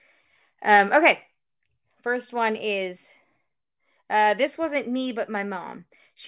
Um, okay, first one is uh, this wasn't me, but my mom. She